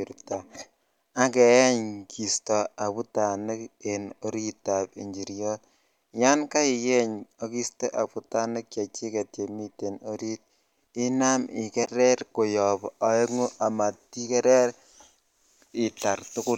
ak keeny kisto abutanik en oritab njiriot, yoon kaieny ak iste abutanik chechiket chemiten oriit inam ikerer koyob oeng'u amatikerer itar tuul